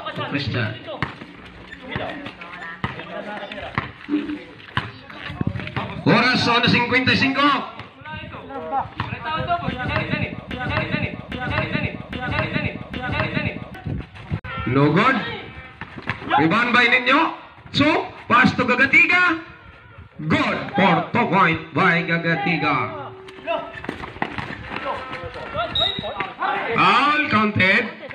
Christian. Oras 55 No good. Uban ba ninyo? So, pasto gagatiga. Good for two point by gagatiga. All counted.